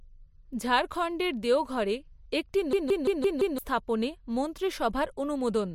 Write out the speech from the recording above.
ঝাড়খন্ডের দেওঘরে একটি স্থাপনে মন্ত্রিসভার অনুমোদন